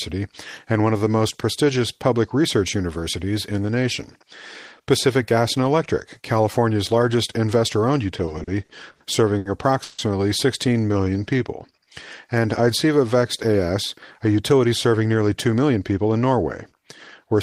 and one of the most prestigious public research universities in the nation. Pacific Gas and Electric, California's largest investor owned utility, serving approximately 16 million people. And Eidsiva Vekst AS, a utility serving nearly 2 million people in Norway. We're